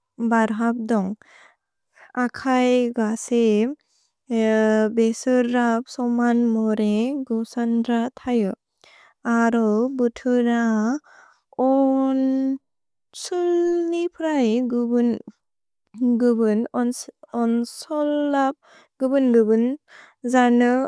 बर्हप्दुन्ग्। अकज् गसेब् बेसुर्रब् सोमन्मोरे गुअन्द्र थजो। अरो बुउर्र ओन् सुल्नि प्रए गुउन् गुउन् ओन् सोलप् गुउन् गुउन्